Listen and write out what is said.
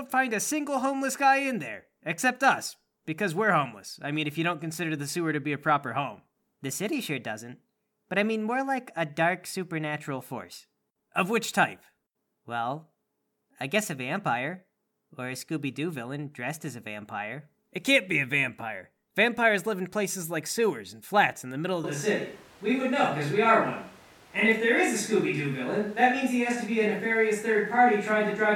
find a single homeless guy in there. Except us, because we're homeless. I mean, if you don't consider the sewer to be a proper home. The city sure doesn't. But I mean, more like a dark supernatural force. Of which type? Well, I guess a vampire or a Scooby Doo villain dressed as a vampire. It can't be a vampire. Vampires live in places like sewers and flats in the middle of the city. We would know because we are one. And if there is a Scooby Doo villain, that means he has to be a nefarious third party trying to drive